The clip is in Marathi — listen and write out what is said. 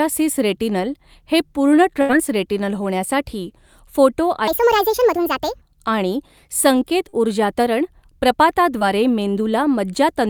सिस रेटिनल हे पूर्ण ट्रान्स रेटिनल होण्यासाठी फोटोआयसोमरायझेशनमधून जाते आणि संकेत ऊर्जातरण प्रपाताद्वारे मेंदूला मज्जातंतूमय